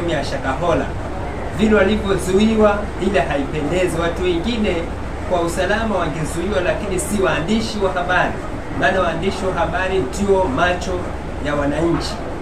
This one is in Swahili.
ya Shakahola vile walivyozuiwa, ila haipendezi. Watu wengine kwa usalama wangezuiwa, lakini si waandishi wa habari, maana waandishi wa habari ndio macho ya wananchi